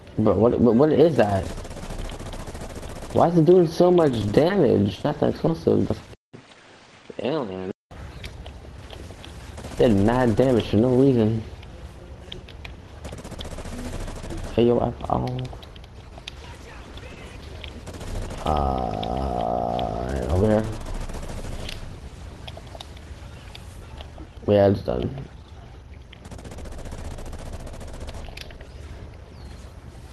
But what, but what is that? Why is it doing so much damage? Not that explosive, but fucking alien. Did mad damage for no reason fail at all? Uh, over here. Yeah, it's done.